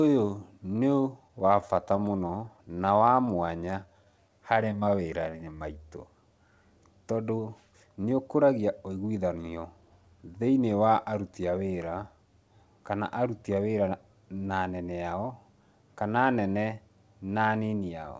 ũyũ nĩwabata mũno na wamwanya harĩ mawĩra-inĩ maitũ. Tondũ nĩũkũragia wĩiguithanio thĩiniĩ wa aruti a wĩra, kana aruti a wĩra na anene ao, kana anene na anini ao.